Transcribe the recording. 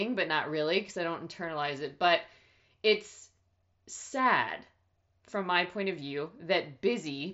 but not really because I don't internalize it. But it's sad from my point of view that busy